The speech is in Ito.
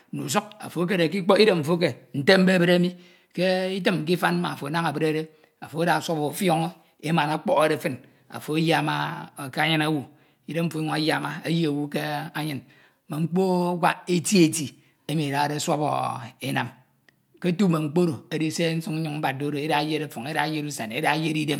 mme usuk afo ekere k’ikpak Ifan nna afo naña ebrede afo ada suọp ofiọñọ e mana ọkpohọde fin, afo ayiama ke anyin owu, Idem mfo ọnyuñ ayiama eyie owu k’anyin. Mkpo awak eti eti emi edade suọp enam, ke otu mme mkpo odo edi se nsuk mbadde odo, eda eyed o̱fo̱ñ, eda eyed usan, eda eyed Idem